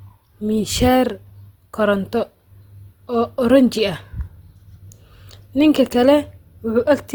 mishaar koronto o orange ah ninka kale wuxu agtisa